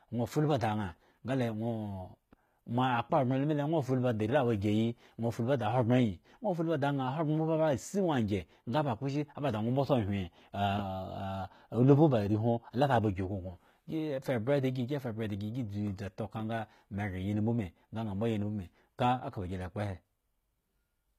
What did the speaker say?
nwo fulbidi aa nga le nwoo ma akpa eggon alu mi le anwo fulbidi are la wo egiyi nwo fulbidi ahogbren nyi nwo fulbi da naa ahogbren mbo ba assi nwo a ngyen nga kposhi nga da nwo mbo soo hwen ulbi ba arehwo la sa aba isikun go gi fa ebre di si gi efa ebre di gi khwo nga aa gre ya nmo ubmi ka aka ba gile kpo awohe.